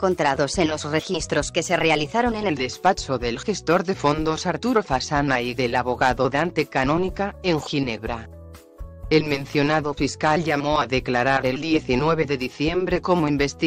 encontrados en los registros que se realizaron en el despacho del gestor de fondos Arturo Fasana y del abogado Dante Canónica, en Ginebra. El mencionado fiscal llamó a declarar el 19 de diciembre como